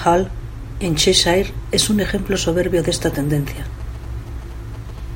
Hall en Cheshire es un ejemplo soberbio de esta tendencia.